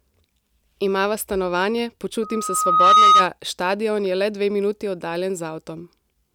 Imava stanovanje, počutim sem svobodnega, štadion je le dve minuti oddaljen z avtom.